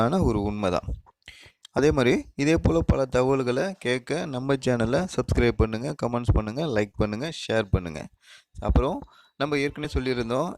ஒரு உண்மை தான் அதே மாதிரி இதே போல் பல தகவல்களை கேட்க நம்ம சேனலை சப்ஸ்கிரைப் பண்ணுங்கள் கமெண்ட்ஸ் பண்ணுங்கள் லைக் பண்ணுங்கள் ஷேர் பண்ணுங்கள் அப்புறம் நம்ம ஏற்கனவே சொல்லியிருந்தோம்